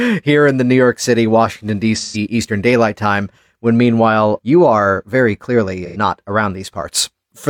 here in the New York City, Washington, D.C. Eastern Daylight Time, when meanwhile you are very clearly not around these parts. For